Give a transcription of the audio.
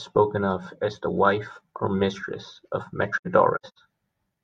spoken of as the wife or mistress of Metrodorus.